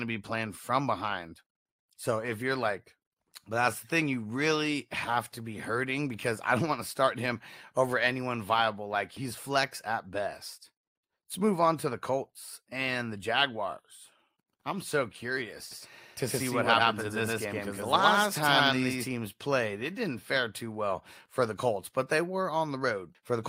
to be playing from behind. So if you're like, but that's the thing, you really have to be hurting because I don't want to start him over anyone viable. Like he's flex at best. Let's move on to the Colts and the Jaguars. I'm so curious to see what happens in this game because the last time these teams played, it didn't fare too well for the Colts, but they were on the road. For the